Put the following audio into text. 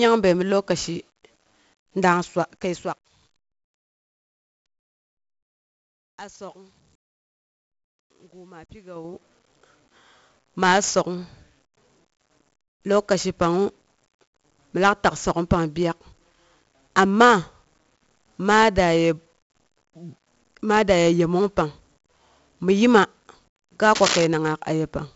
nyangbəi mi lokaci shi dang swak, kəi swak a sok'ung gume pigawu ma sok'ung lokaci pangngu min lak tak sok'ung pang byak amma ma daye yemong pang mi yema ga kwa kəinangngaak a yepang,